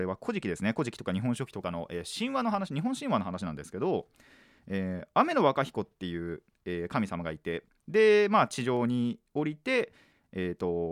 れは「古事記」ですね「古事記」とか「日本書紀」とかの、えー、神話の話日本神話の話なんですけど、えー、雨の若彦っていう、えー、神様がいてでまあ地上に降りて、えー